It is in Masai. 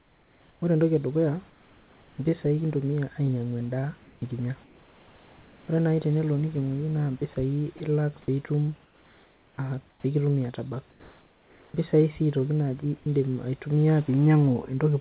ore entoki edukuya naa impisai kintumia ainyiang'u endaa nikinya ore nai tenelo nikimuoyu naa impisai ilak piitum uh pikitumi atabak impisai sii aitoki naaji indim aitumia pinyang'u entoki